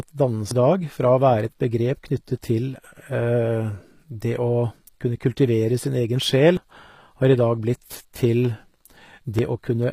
at dannelse i dag, fra å være et begrep knyttet til det å kunne kultivere sin egen sjel, har i dag blitt til det å kunne